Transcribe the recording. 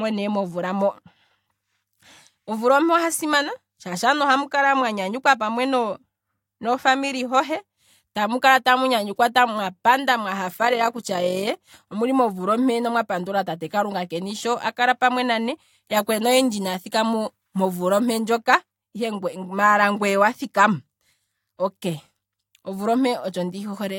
ne momvula mo. Omvula ompe oha simana shaashi aantu ohamu kala mwa nyanyukwa pamwe nofamily hohe, tamu kala tamu nyanyukwa pamwe mwa panda mwahafa lela kutya eeye omuli momvula ompe nomwa pandula tate kalunga keni sho a kala pamwe nane, yakweni oyendji iina thikamo momvula ompe ndjoka, maala ngweye owathikamo, okay, omvula ompe otsho ndiyi holele